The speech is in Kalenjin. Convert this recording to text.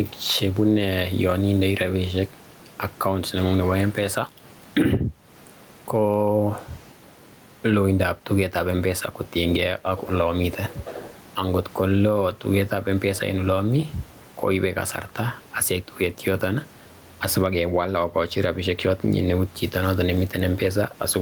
che ibunei yon indei rabishek account neng'ung nebo M-Pesa ko loindab tuget ab M-Pesa kotienge ak ole amiten. Angot ko loo tuget ab M-Pesa en ole omi ko ibe kasarta asiait tuget yoton asibakewal ogochi rabishek che otinye en eut chito noton nemiten M-Pesa